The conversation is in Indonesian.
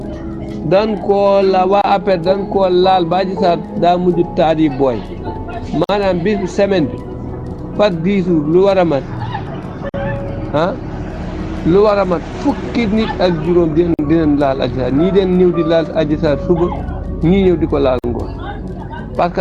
dan kola la wa appel dan ko laal baaji aji da mujju taadi boy manam bi semaine fak dix jours lu war a mat ah lu war a mat fukki nit ak juróom dinañ dinañ laal aji saar ñii den ñëw di laal aj saar suba ñii ñëw di ko laal ngoon parce que